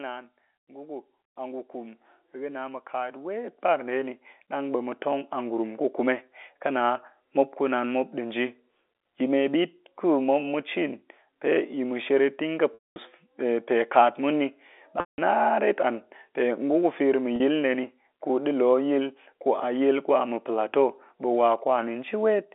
naan ku ngu ku ni a ngu kuum ɓe ƙɨ nna mu kaat wet par ndee ni ɗang ɓe mu tong a ngurum ku kume, ƙɨ nna mop ku nnan mop pe nji, yi mme ɓit ku ma mu cin pe yi mushere ting ka pee-kaat mun ni, ɓa nna ret an pe ngu ku fir muy il ndee ni ku ɗii loo yil ku a yil ku a mu pilato ɓe wa kwani nji wet